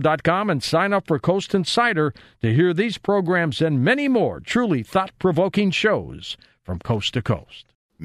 and sign up for Coast Insider to hear these programs and many more truly thought provoking shows from coast to coast.